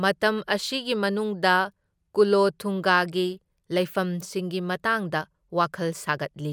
ꯃꯇꯝ ꯑꯁꯤꯒꯤ ꯃꯅꯨꯡꯗ ꯀꯨꯂꯣꯊꯨꯡꯒꯒꯤ ꯂꯩꯐꯝꯁꯤꯡꯒꯤ ꯃꯇꯥꯡꯗ ꯋꯥꯈꯜ ꯁꯥꯒꯠꯂꯤ꯫